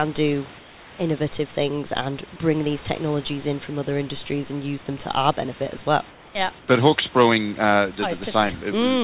do innovative things and bring these technologies in from other industries and use them to our benefit as well. Yeah. But Hooks Brewing uh, did oh, the just, same. Mm.